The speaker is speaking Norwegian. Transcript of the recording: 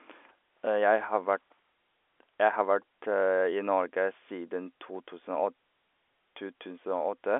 jeg har vært Jeg har vært i Norge siden to tusen og to tusen og åtte.